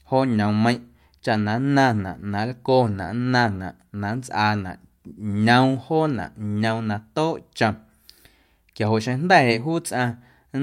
joo ñoommeiⁿꞌ chaꞌ na nnaⁿnaꞌ na nlconaꞌ nnaⁿnaꞌ na nntsꞌaanaꞌ ñoom joonaꞌ ñoom na tooꞌ chom quiajoꞌ xeⁿjnda̱ jeꞌ juu tsꞌaⁿ